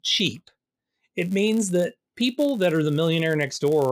cheap. It means that people that are the millionaire next door